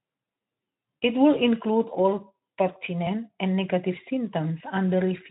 It will include all pertinent and negative symptoms under review